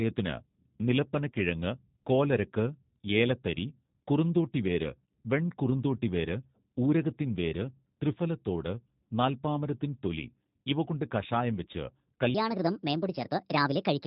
നിലപ്പനക്കിഴങ്ങ് കോലരക്ക് ഏലത്തരി കുറുന്തോട്ടിവേര് വെൺകുറുന്തോട്ടിവേര് ഊരകത്തിൻ വേര് ത്രിഫലത്തോട് നാൽപാമരത്തിൻ തൊലി ഇവകൊണ്ട് കഷായം വെച്ച് കല്യാണഘൃതം മേമ്പൊടി ചേർത്ത് രാവിലെ കഴിക്കുക